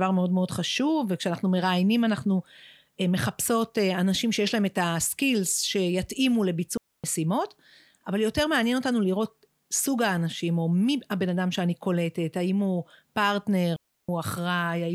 דבר מאוד מאוד חשוב, וכשאנחנו מראיינים אנחנו אה, מחפשות אה, אנשים שיש להם את הסקילס שיתאימו לביצוע המשימות, אבל יותר מעניין אותנו לראות סוג האנשים, או מי הבן אדם שאני קולטת, האם הוא פרטנר, הוא אחראי, האם